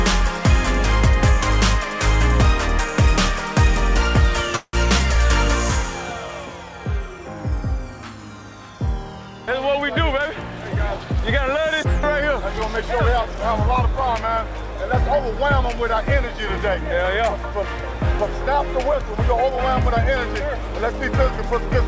That's what we do, baby. You gotta love this right here. just want to make sure we have, have a lot of fun, man. And let's overwhelm them with our energy today. Hell yeah. From, snap to whistle, we're gonna overwhelm with our energy. And let's see if this can put some good